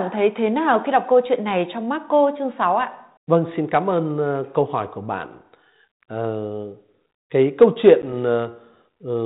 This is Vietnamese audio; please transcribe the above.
thấy thế nào khi đọc câu chuyện này trong Marco chương 6 ạ? Vâng, xin cảm ơn uh, câu hỏi của bạn. Uh, cái câu chuyện uh,